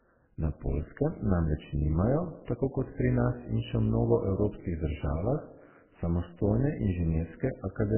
Na Poljskem namreč nimajo, tako kot pri nas in še v mnogo evropskih državah, samostojne inženirske